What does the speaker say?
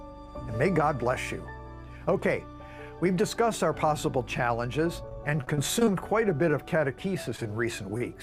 and may God bless you. Okay, we've discussed our possible challenges and consumed quite a bit of catechesis in recent weeks.